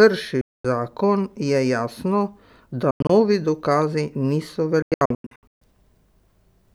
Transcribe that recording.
prekršiš zakon je jasno, da novi dokazi niso veljavni.